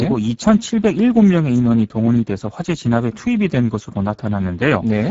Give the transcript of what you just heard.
그리고 2,707명의 인원이 동원이 돼서 화재 진압에 투입이 된 것으로 나타났는데요. 네.